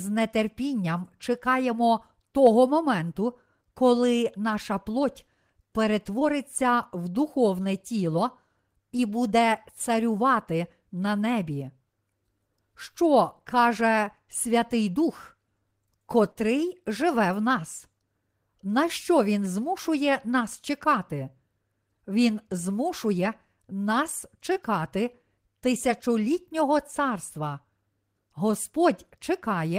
з нетерпінням чекаємо того моменту, коли наша плоть перетвориться в духовне тіло і буде царювати на небі. Що каже Святий Дух, котрий живе в нас? На що він змушує нас чекати? Він змушує нас чекати тисячолітнього царства. Господь чекає,